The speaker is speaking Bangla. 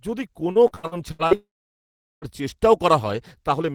যদি কোনও কারণ ছাড়াই চেষ্টাও করা হয়, তাহলে